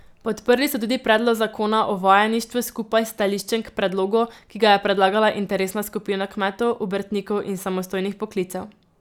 Podprli so tudi predlog zakona o vajeništvu skupaj s stališčem k predlogu, ki ga je predlagala interesna skupina kmetov, obrtnikov in samostojnih poklicev.